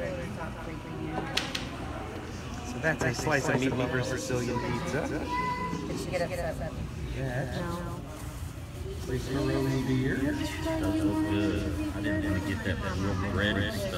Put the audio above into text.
So that's a slice of meat lover Sicilian pizza. Did she get upset with me? That. No. Ricaroni beer. Those look good. I didn't want to get that real bready